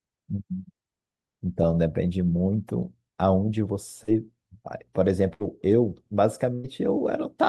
Então, depende muito aonde você vai. Por exemplo, eu, basicamente, eu era um